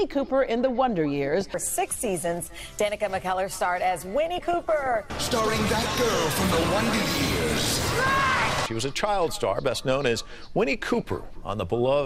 Cooper in The Wonder Years. For six seasons, Danica McKellar starred as Winnie Cooper. Starring that girl from The Wonder Years. She was a child star, best known as Winnie Cooper on the beloved